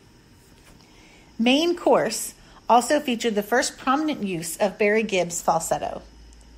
"Main Course" also featured the first prominent use of Barry Gibb's falsetto.